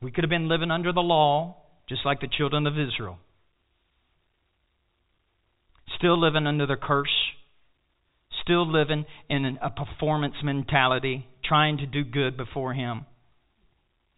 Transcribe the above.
We could have been living under the law, just like the children of Israel, still living under the curse, still living in a performance mentality, trying to do good before Him,